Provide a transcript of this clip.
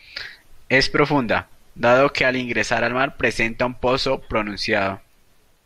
Es profunda, dado que al ingresar al mar presenta un pozo pronunciado.